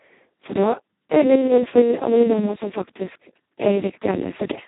For da er linjen full av ungdommer som faktisk er i riktig alder for dét.